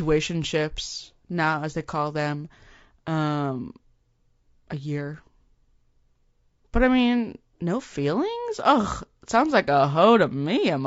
situationships now as they call them, um, a year. But I mean, no feelings? Ugh, sounds like a hoe to me, am